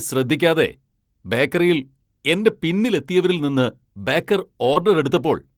ശ്രദ്ധിക്കാതെ ബേക്കറിയിൽ എന്റെ പിന്നിൽ എത്തിയവരിൽ നിന്ന് ബേക്കർ ഓഡർ എടുത്തപ്പോൾ